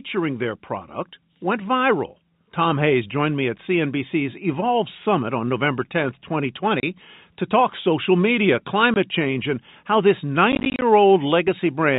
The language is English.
featuring their product went viral. Tom Hayes joined me at CNBC's Evolve Summit on November 10, 2020, to talk social media, climate change, and how this 90 year old legacy brand